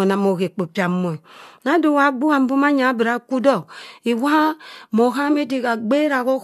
monamohe ekpo pyamoke e. madi iwura agbuha mbomanya abrakwu dok iwa, mohhami idok, agbera kho